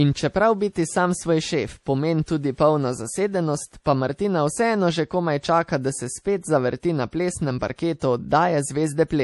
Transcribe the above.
In čeprav biti sam svoj šef pomen tudi polno zasedenost, pa Martina vseeno že komaj čaka, da se spet zavrti na plesnem parketu oddaje Zvezde